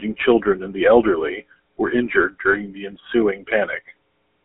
children and the elderly, were injured during the ensuing panic.